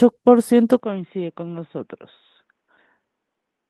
78% coincide con nosotros.